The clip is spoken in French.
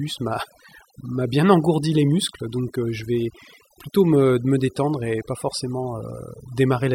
bus m'a bien engourdi les muscles, donc je vais plutôt me, me détendre et pas forcément démarrer la